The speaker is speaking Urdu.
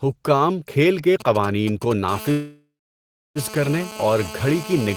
حکام کھیل کے قوانین کو نافذ کرنے اور گھڑی کی نگرانی کے ذمہ دار ہیں۔